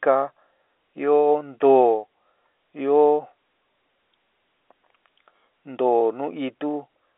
ɨó ntóó ɨó ntóó nu itú